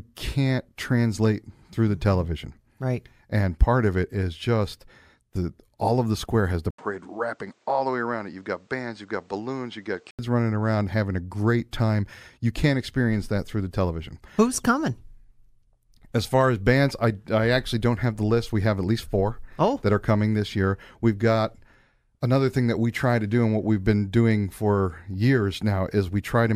can't translate through the television. Right. And part of it is just the all of the square has the parade wrapping all the way around it. You've got bands, you've got balloons, you've got kids running around having a great time. You can't experience that through the television. Who's coming? As far as bands, I, I actually don't have the list. We have at least four oh. that are coming this year. We've got another thing that we try to do and what we've been doing for years now is we try to